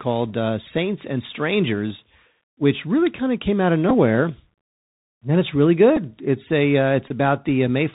called uh, Saints and Strangers, which really kind of came out of nowhere, and it's really good. It's a uh, it's about the uh,